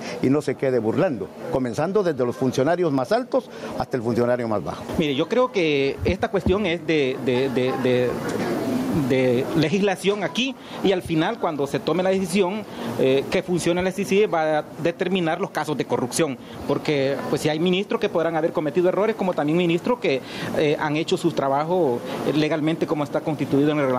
y no se quede burlando, comenzando desde los funcionarios más altos hasta el funcionario más bajo. Mire, yo creo que esta cuestión es de legislación aquí y al final cuando se tome la decisión eh, que funciona el SCC va a determinar los casos de corrupción, porque pues si hay ministros que podrán haber cometido errores, como también ministros que eh, han hecho su trabajo legalmente como está constituido en el